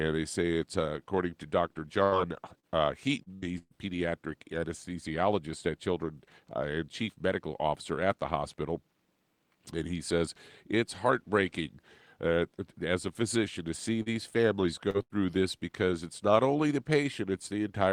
And they say it's uh, according to Dr. John uh, Heaton. He's a pediatric anesthesiologist at Children and chief medical officer at the hospital. And he says, It's heartbreaking uh, as a physician to see these families go through this because it's not only the patient, it's the entire